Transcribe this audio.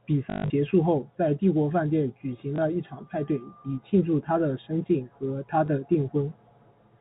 比赛结束后，在帝国饭店举行了一场派对，以庆祝他的升晋和他的订婚。